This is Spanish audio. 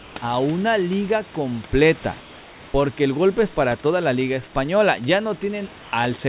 a una liga completa, porque el golpe es para toda la liga española. Ya no tienen al